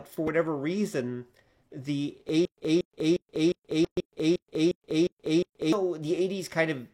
for whatever reason, the know the eighties kind of